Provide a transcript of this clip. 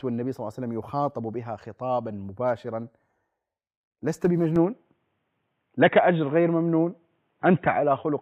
والنبي صلى الله عليه وسلم يخاطب بها خطابا مباشرا لست بمجنون لك أجر غير ممنون أنت على خلق